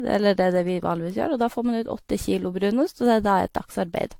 Eller det er det vi vanligvis gjør, og da får man ut åtte kilo brunost, og det er da et dagsarbeid.